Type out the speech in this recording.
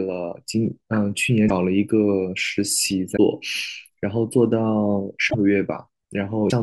了，今嗯去年找了一个实习在做，然后做到上个月吧，然后项